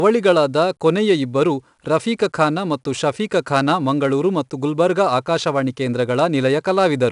ಅವಳಿಗಳಾದ ಕೊನೆಯ ಇಬ್ಬರು ರಫೀಕಖಾನ ಮತ್ತು ಶಫೀಕಖಾನ ಮಂಗಳೂರು ಮತ್ತು ಗುಲಬರ್ಗಾ ಆಕಾಶವಾಣಿ ಕೇಂದ್ರಗಳ ನಿಲಯ ಕಲಾವಿದರು.